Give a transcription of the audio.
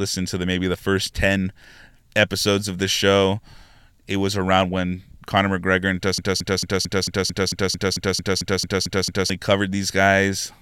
listen to the maybe the first 10 episodes of this show, it was around when Conor McGregor and Dustin covered these guys.